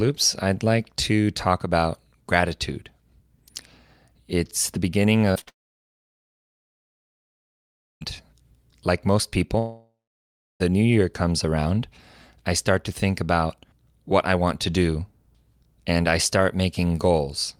Loops, I'd like to talk about gratitude. It's the beginning of and like most people, the new year comes around, I start to think about what I want to do and I start making goals